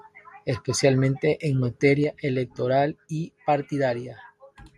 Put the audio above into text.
especialmente en materia electoral y partidaria.